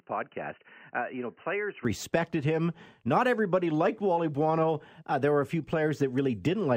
podcast, uh, you know, players respected him. Not everybody liked Wally Buono. Uh, there were a few players that really didn't like